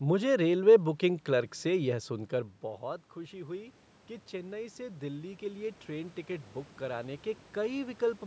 मुझे railway booking clerk से यह सुनकर बहुत खुशी हुई कि चेन्नई से दिल्ली के लिए ट्रेन टिकट बुक कराने के कई विकल्प